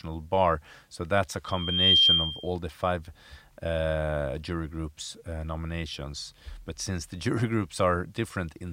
Bar. So that's a combination of all the five uh, jury groups uh, nominations. But since the jury groups are different in